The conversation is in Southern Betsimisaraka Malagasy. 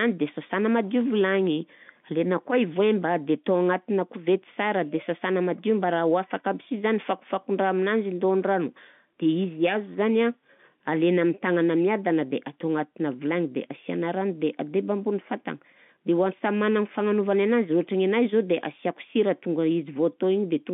anany de sasana madio vilagny, alaina koà voemba de atao anaty kovety sara de sasana madio mba ra hoafaka aby si zany ny fakofakondraha aminanzy ndaon-drano de izy avy zany a alaina amin'ny tàgnana miadana de atao agnatina vilagny de asiana rano de ateba ambony fatagna de hoan'ny samy managna ny fagnanaovany ananzy ôtrin'ny anahy zô de asiako sira tonga izy vô atao igny de tonga